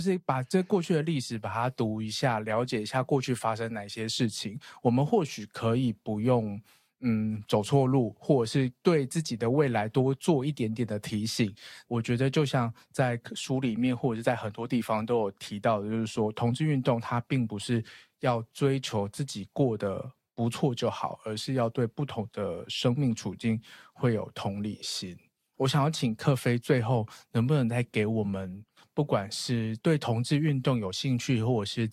是把这过去的历史把它读一下，了解一下过去发生哪些事情，我们或许可以不用。嗯，走错路，或者是对自己的未来多做一点点的提醒。我觉得，就像在书里面，或者是在很多地方都有提到的，就是说，同志运动它并不是要追求自己过得不错就好，而是要对不同的生命处境会有同理心。我想要请克飞，最后能不能再给我们？不管是对同志运动有兴趣，或者是